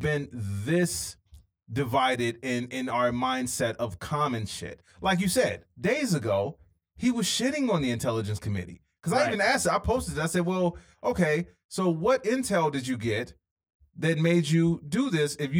been this divided in in our mindset of common shit. Like you said, days ago, he was shitting on the intelligence committee. Because right. I even asked, I posted it. I said, well, okay, so what intel did you get that made you do this if you